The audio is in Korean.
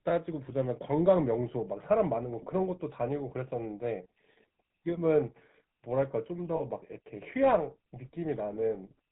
따지고 보자면 관광 명소, 막 사람 많은 거 그런 것도 다니고 그랬었는데, 지금은 뭐랄까 좀 더 막 이렇게 휴양 느낌이 나는